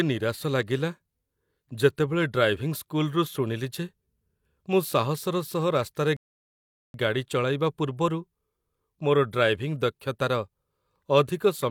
ନିରାଶ ଲାଗିଲା, ଯେତେବେଳେ ଡ୍ରାଇଭିଂ ସ୍କୁଲରୁ ଶୁଣିଲି ଯେ ମୁଁ ସାହସର ସହ ରାସ୍ତାରେ ଗାଡ଼ି ଚଳାଇବା ପୂର୍ବରୁ ମୋର ଡ୍ରାଇଭିଂ ଦକ୍ଷତାର ଅଧିକ